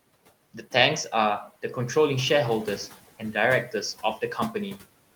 the Tangs are the controlling shareholders and directors of the company